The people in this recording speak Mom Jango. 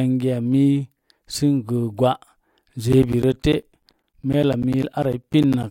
yangi mii sə i gə gwa zebirə te’ melamiil ara i pinnakrə